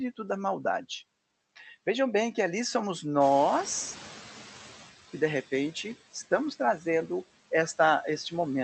da maldade. Vejam bem que ali somos nós que de repente estamos trazendo esta este momento,